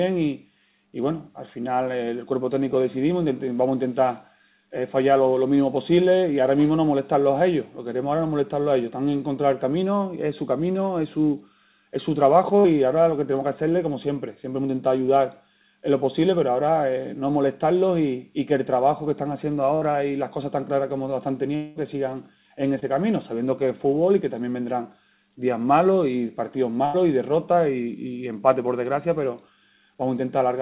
bien y, y bueno, al final eh, el cuerpo técnico decidimos, vamos a intentar eh, fallar lo, mínimo posible y ahora mismo no molestarlos a ellos, lo que queremos ahora no molestarlos a ellos, están en encontrar el camino, es su camino, es su es su trabajo y ahora lo que tenemos que hacerle, como siempre, siempre hemos intentado ayudar en lo posible, pero ahora eh, no molestarlos y, que el trabajo que están haciendo ahora y las cosas tan claras como lo están teniendo, que sigan en ese camino, sabiendo que es fútbol y que también vendrán días malos y partidos malos y derrotas y, empate por desgracia, pero vamos a intentar alargar